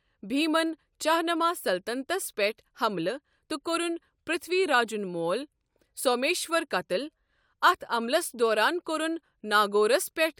بھیمن چاہمانا سلطنتس پٮ۪ٹھ حملہٕ تہٕ کوٚرُن پرتھوی راجُن مول سومیشور قتٕل، اتھ عملس دوران كوٚرُن ناگورس پٮ۪ٹھ